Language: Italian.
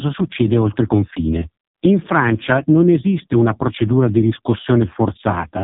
succede oltre confine. In Francia non esiste una procedura di riscossione forzata,